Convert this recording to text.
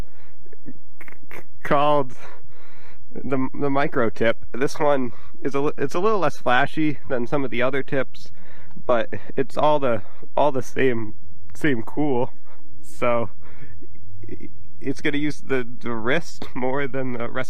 called the the micro tip. This one is a it's a little less flashy than some of the other tips, but it's all the all the same same cool. So it's gonna use the the wrist more than the rest